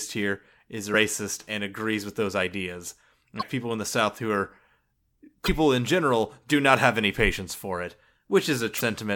here is a racist and agrees with those ideas. In people in the South who are people in general do not have any patience for it, which is a true sentiment,